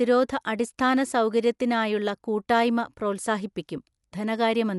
പ്രതിരോധ അടിസ്ഥാന സൗകര്യത്തിനായുള്ള കൂട്ടായ്മ പ്രോത്സാഹിപ്പിക്കും, ധനകാര്യമന്ത്രി.